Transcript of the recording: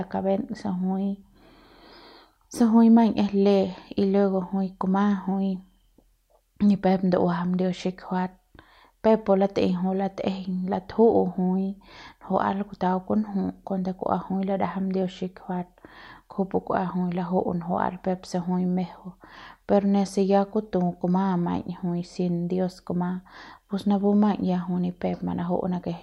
kaben se jui. Se jui maiñ es le y luego jui kuma jui ni pep ndujuam dios xikjiuat peuk pu luatei jui latejeiñ latju'u jui njua'al kutau kunju cuando kua jui ladajam dios xikjiuat kuju pu kua jui laju'u njua'al peuk se jui mejeu pero nese ya kutu kuma nama jui sin dios kuma pus napu maiñ jui ya ni pe manuju'u manakje